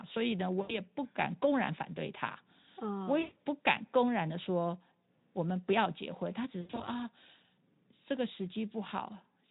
所以呢，我也不敢公然反对他。我也不敢公然的说我们不要结婚。他只是说啊，这个时机不好，